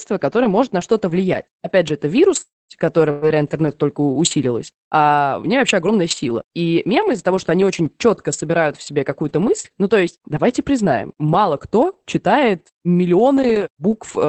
действие, которое может на что-то влиять. Опять же, это вирусность, которая благодаря интернету только усилилась, а в ней вообще огромная сила. И мемы из-за того, что они очень четко собирают в себе какую-то мысль, ну то есть, давайте признаем, мало кто читает миллионы букв э,